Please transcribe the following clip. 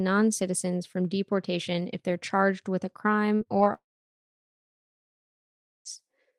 non citizens from deportation if they're charged with a crime or